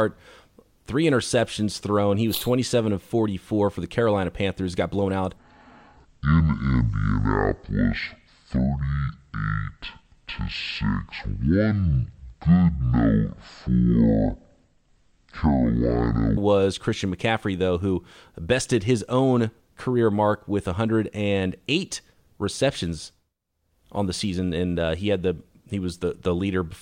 Three interceptions thrown. He was 27 of 44 for the Carolina Panthers. Got blown out in Indianapolis, 38 to six. One good note for Carolina was Christian McCaffrey, though, who bested his own career mark with 108 receptions on the season, and uh, he had the he was the, the leader